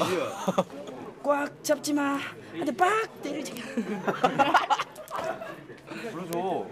짓이야? 꽉 잡지 마. 한대 빡 때리지. 불러줘.